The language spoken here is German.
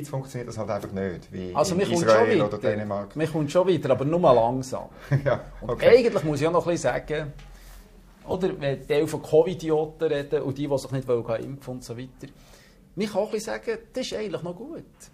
funktioniert das halt einfach nicht, wie also in Israel oder Dänemark. Man kommt schon weiter, aber nur mal langsam. ja, okay. Und eigentlich muss ich auch noch etwas sagen, oder, wenn die von Covid-Idioten reden und die, die sich nicht wollen, impfen und so weiter, man kann auch ein sagen, das ist eigentlich noch gut.